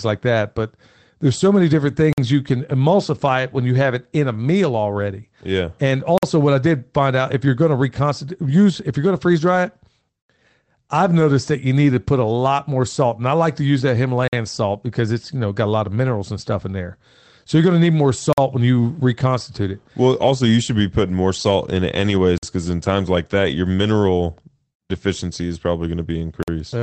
like that, but there's so many different things you can emulsify it when you have it in a meal already. Yeah. And also, what I did find out, if you're going to reconstitute, use if you're going to freeze dry it, I've noticed that you need to put a lot more salt, and I like to use that Himalayan salt because it's you know got a lot of minerals and stuff in there. So you're going to need more salt when you reconstitute it. Well, also you should be putting more salt in it anyways, because in times like that, your mineral deficiency is probably going to be increased.